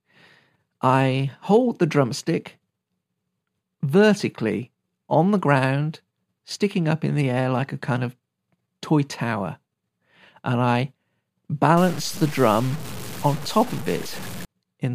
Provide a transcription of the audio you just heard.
I hold the drumstick vertically on the ground, sticking up in the air like a kind of toy tower. And I balance the drum on top of it in